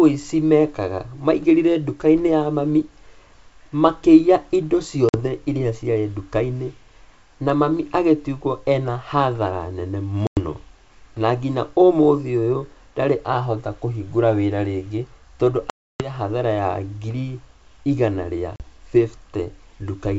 ũici mekaga, maingĩrire nduka-inĩ ya mami, makĩiya indo ciothe irĩa ciarĩ nduka-inĩ, na mami agĩtigwo ena hathara nene mũno, na nginya ũmũthĩ ũyũ, ndarĩ ahota kũhingũra wĩra rĩngĩ, tondũ hathara ya ngiri igana rĩa fifty nduka-inĩ